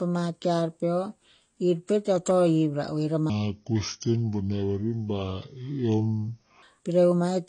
pa ma kear peo. Ir pet eo to hiv ra oer ama question boneh ba, eom pireh a ama